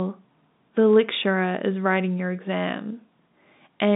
the lecturer is writing your exam. And